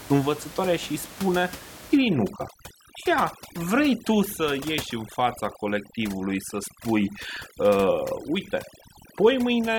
învățătoarea și îi spune, Irinuca, ia, vrei tu să ieși în fața colectivului să spui, uh, uite, poi mâine